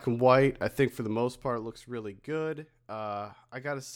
and white. I think for the most part, looks really good. Uh, I gotta